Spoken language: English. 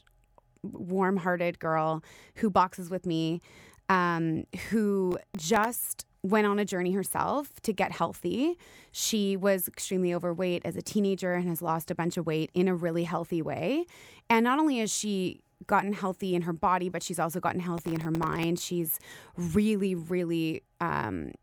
warm hearted girl who boxes with me, um, who just went on a journey herself to get healthy. She was extremely overweight as a teenager and has lost a bunch of weight in a really healthy way. And not only is she gotten healthy in her body, but she's also gotten healthy in her mind. She's really, really um,